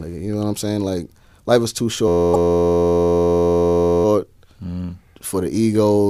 nigga. You know what I'm saying? Like life is too short mm. for the egos.